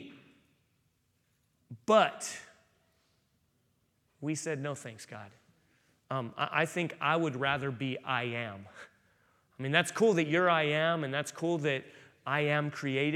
But we said, no thanks, God. Um, I, I think I would rather be I am. I mean, that's cool that you're I am, and that's cool that I am created